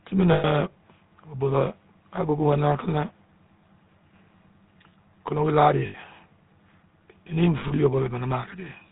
timi nee o be be agugu wene a keme kono wei lade ye inidi furu yo bo wei ema are de